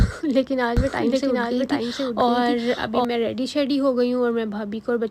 लेकिन आज मैं टाइम से उठ गई थी और अभी मैं रेडी शेडी हो गई हूँ और मैं भाभी को और बच्चों